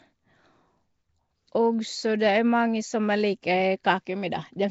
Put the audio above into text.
Og så det er mange som liker kaker mi, da, dem